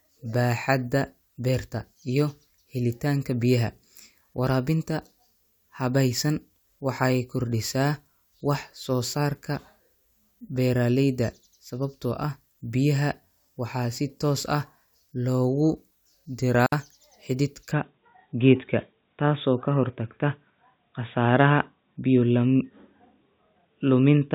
baaxadda beerta, iyo helitaanka biyaha. Waraabinta habaysan waxay kordhisaa wax-soo-saarka beeraleyda sababtoo ah biyaha waxaa si toos ah loogu diraa xididka geedka, taasoo ka hortagta khasaaraha biyo lam luminta.